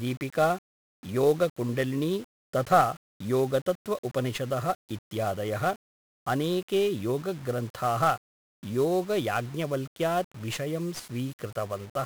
योगकुण्डलिनी तथा योगतत्त्वउपनिषदः इत्यादयः अनेके योगग्रन्थाः योगयाज्ञवल्क्यात् विषयं स्वीकृतवन्तः